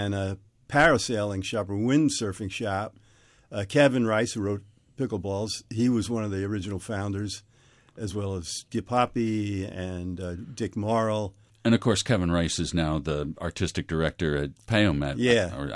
a parasailing shop or windsurfing shop. Uh, Kevin Rice, who wrote Pickleballs, he was one of the original founders, as well as Hoppy and uh, Dick Morrill and of course, Kevin Rice is now the artistic director at Payomet. Yeah, or